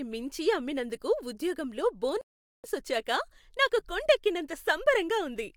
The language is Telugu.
మించి అమ్మినందుకు ఉద్యోగంలో బోనస్ వచ్చాక నాకు కొండెక్కినంత సంబరంగా ఉంది.